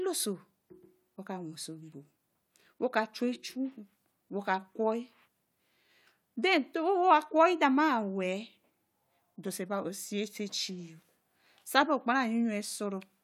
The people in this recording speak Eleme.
lō sō woka wen sō bōō. woka gwaii dānā weh doso bāi Ō sēō sō chīī. sabe kpēren re nu sō rōr